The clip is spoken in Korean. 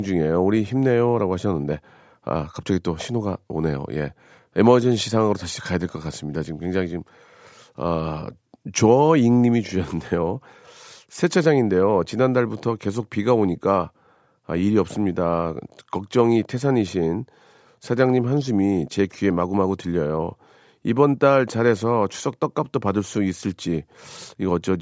중이에요. 우리 힘내요. 라고 하셨는데, 아, 갑자기 또 신호가 오네요. 예. 에머전시 상황으로 다시 가야 될 것 같습니다. 지금 굉장히 지금, 아, 조잉 님이 주셨는데요. 세차장인데요. 지난달부터 계속 비가 오니까 아, 일이 없습니다. 걱정이 태산이신 사장님 한숨이 제 귀에 마구마구 들려요. 이번 달 잘해서 추석 떡값도 받을 수 있을지 이거